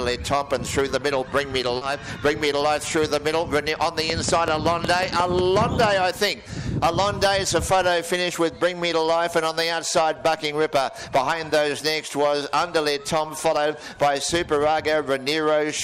underled and through the middle, Bring Me to Life. Bring Me to Life through the middle. On the inside, Alonde. Alonde, I think. Alonde is a photo finish with Bring Me to Life, and on the outside, Bucking Ripper. Behind those next was Underled Tom, followed by Superago, Raniero,